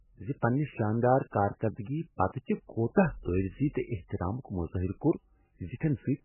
ز پنٛنہ شاندار کارکردگی پتہٕ تہ کوتاہ عاجزی تہٕ احترامک اظہار کوٚر زٹھین سۭتۍ